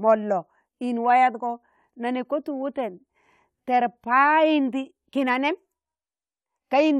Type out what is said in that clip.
ln wayadgo nane kotuk wuten tẹr payindi kina nẹm, ka yin